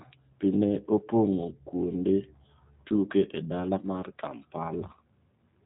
ne opong'o kuonde tuke e dala mar Kampala